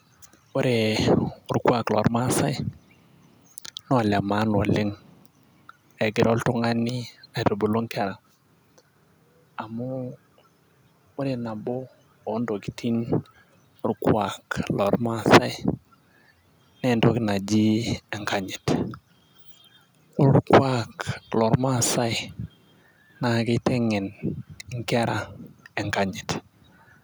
ore orkuak loormaasae naa olemaana oleng. egira oltungani aitubulu nkera. emu ore nabo oontokitin orkuaak loormaasae,,naa entoki naji enkanyit. ore eorkuaak loormaasae naa kitengen nkera enkanyit.